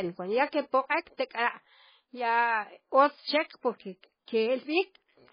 cuando ya kepoq'ek tek'ara' ya otz chek porque ke ke'al b'iik